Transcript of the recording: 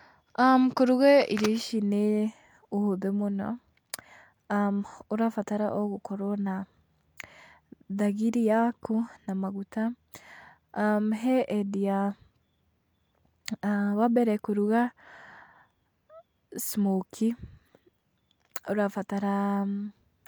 Kũruga irio ici nĩ ũhũthũ mũno, ũrabatara o gũkorwo na thagiri yaku na maguta. He endia, wa mbere kũruga smokie ũrabatara